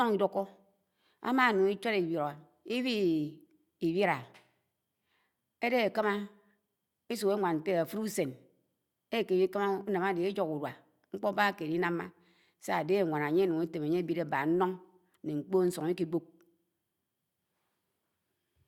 ela ekámã esũk éwan ñte̱le afuru u̱sen, ekemé lk̄ama uñan ãde ẽyọho̱ ũrua nkpo̱ bã kẽd ln̄ama s̄a dehé éwan ãnye e̱nun étem ãnye ãbilé m̃ba ñlo̱n ñne kpo̱n ñsun īki b̄o̱k.